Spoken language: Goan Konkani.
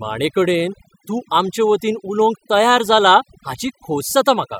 निमाणेकडेन! तूं आमचे वतीन उलवंक तयार जाला हाची खोस जाता म्हाका .